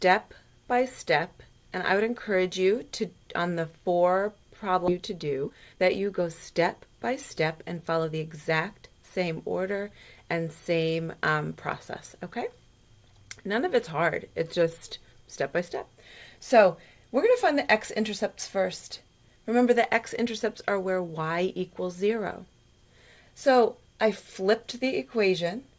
step by step, and I would encourage you to, on the four problems you to do, that you go step by step and follow the exact same order and same um, process, okay? None of it's hard. It's just step by step. So we're going to find the x-intercepts first Remember the x-intercepts are where y equals 0. So I flipped the equation